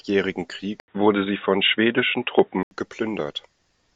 Krieg wurde sie von schwedischen Truppen geplündert.